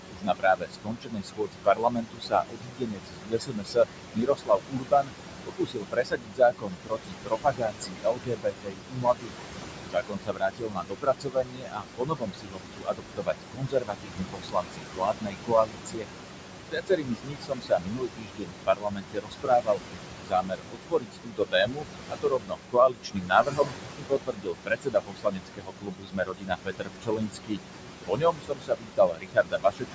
Už na práve skončenej schôdzi parlamentu sa odidenec z LSNS Miroslav Urban pokúsil presadiť zákon proti propagácii LGBTI u mladých. Zákon sa vrátil na dopracovanie a ponovom si ho chcú adoptovať konzervatívni poslanci vládnej koalície. S viacerými z nich som sa minulý týždeň v parlamente rozprával. Zámer otvoriť túto tému, a to rovno koaličným návrhom, mi potvrdil predseda poslaneckého klubu Sme rodina Peter Pčolinský. Po ňom som sa pýtal Richarda Vašečku